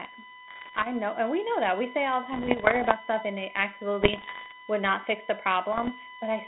I know, and we know that. We say all the time we worry about stuff and it absolutely would not fix the problem, but I